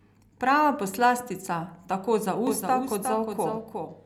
Prava poslastica, tako za usta, kot za oko!